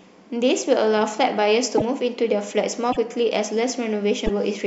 this will allow flat buyers to move into their flats more quickly as less renovation work is